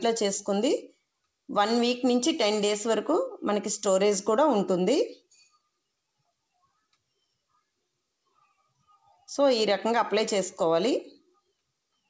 ఇంట్లో చేసుకుంది one week నుంచి టెన్ డేస్ వరకు మనకి స్టోరేజ్ కూడా ఉంటుంది సో ఈ రకంగా అప్లై చేసుకోవాలి